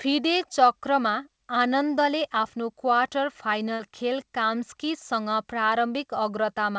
FIDE चक्रमा, आनन्दले आफ्नो क्वार्टर फाइनल खेल काम्स्कीसँग प्रारम्भिक अग्रतामा